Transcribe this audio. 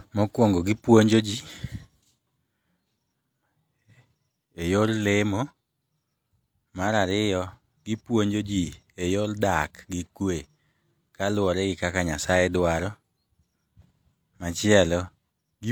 Mokwongo gipuonjo ji e yor lemo. Marariyo, gipuonjo ji e yor dak gi kwe kaluwore gi kaka Nyasaye dwaro. Machielo,